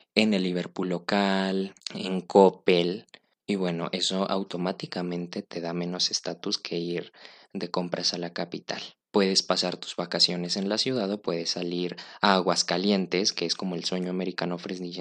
en el Liverpool local, en Coppel. Y bueno, eso automáticamente te da menos estatus que ir de compras a la capital. Puedes pasar tus vacaciones en la ciudad o puedes salir a Aguascalientes, que es como el sueño americano fresnillense.